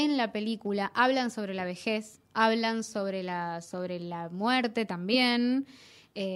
en la película hablan sobre la vejez, hablan sobre la, sobre la muerte también.